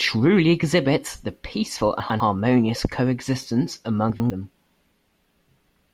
truly exhibits the peaceful and harmonious coexistence among them.